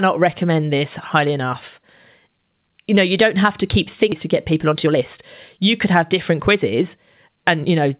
recommend this highly enough you know, you don't have to keep thinking to get people onto your list. You could have different quizzes and, you know,